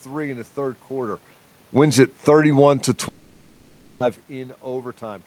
3 in the third quarter. Wins it 31 to 25 in overtime.